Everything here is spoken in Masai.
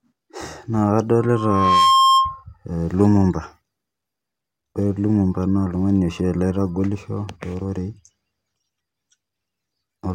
naa kadolita Lumumba ore Lumumba naa oltung'ani oshi ele oitagolisho tororei naa